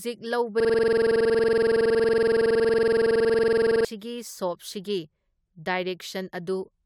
ꯂꯧꯕꯗꯤ ꯗꯨꯀꯥꯟꯁꯤꯒꯤ ꯁꯣꯞꯁꯤꯒꯤ ꯗꯥꯏꯔꯦꯛꯁꯟ ꯑꯗꯨ